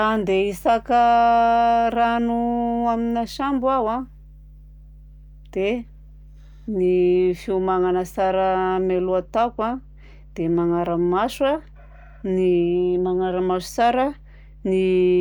handeha hisaka rano amina sambo aho a, dia ny fiomagnana tsara mialoha ataoko a dia ny magnaramaso a ny, magnara-maso tsara ny